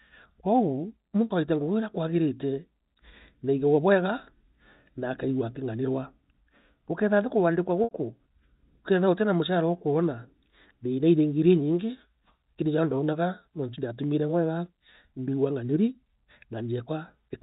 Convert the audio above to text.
Kwouu, muntu akarita ngugi urea kwagirite, naigagua bwega na akaigua akinganirwa. Kukeethira ti kuaandikwa guku, ukeethirwa utina mushara ukwona, thiina iriingia iri iinyingi, lakini jurea ndoonaga. nuntu indaatumire bwega. imbigagua nganiri, na nja eekwa